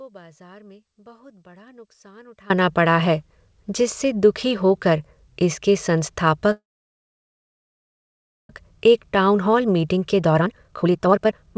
को उठाना पड़ा है जिससे दुखी होकर इसके संस्थापक एक टाउनहॉल मीटिंग के दौरान खुले तौर पर